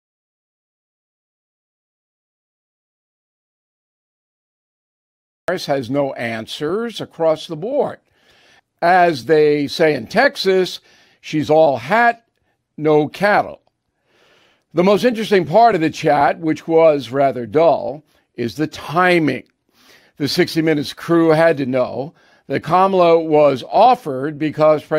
that Harris has no answers across the board as they say in Texas, she's all hat, no cattle. The most interesting part of the chat, which was rather dull, is the timing. The 60 Minutes crew had to know that Kamala was offered because